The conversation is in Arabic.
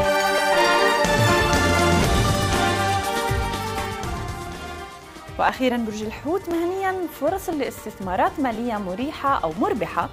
وأخيرا برج الحوت مهنيا فرص لاستثمارات مالية مريحة أو مربحة